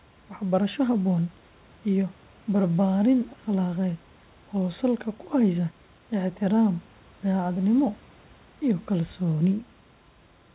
waxbarasho habboon, iyo barbaarin akhlaaqeed oo salka ku haysa ixtiraam, daacadnimo, iyo kalsooni;